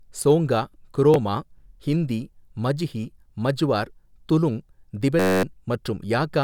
Dzongkha, Groma, Hindi, Majhi, Majhwar, Thulung, Tibetan மற்றும் யாக்கா